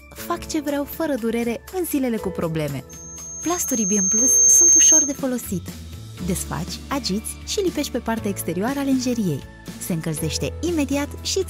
fac ce vreau fără durere în zilele cu probleme. Plastoribien Plus sunt ușor de folosit. Desfaci, agiți și lipești pe partea exterioară a lenjeriei. Se încălzește imediat și